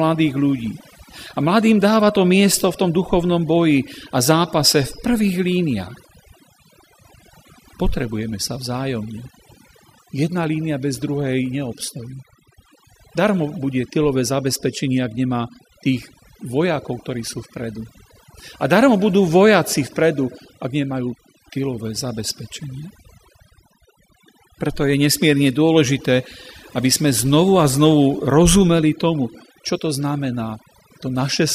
mladých ľudí. A mladým dáva to miesto v tom duchovnom boji a zápase v prvých líniách. Potrebujeme sa vzájomne. Jedna línia bez druhej neobstojí. Darmo bude tylové zabezpečenie, ak nemá tých vojakov, ktorí sú vpredu. A darmo budú vojaci vpredu, ak nemajú tylové zabezpečenie. Preto je nesmierne dôležité, aby sme znovu a znovu rozumeli tomu, čo to znamená to naše